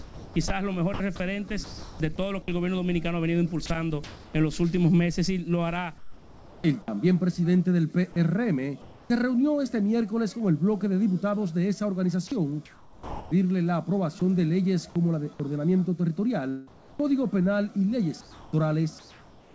quizás los mejores referentes de todo lo que el gobierno dominicano ha venido impulsando en los últimos meses y lo hará. El también presidente del PRM se reunió este miércoles con el bloque de diputados de esa organización para pedirle la aprobación de leyes como la de ordenamiento territorial, código penal y leyes electorales.